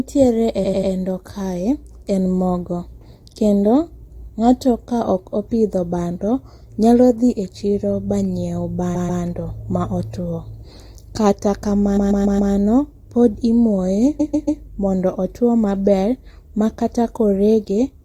Manitiere endoo kae en mogo kendo ng'ato ka ok opidho bando nyalo dhi e chiro ba nyiew bando ma otwo kata kamano, odhi moye mondo otwo maber ma kata korege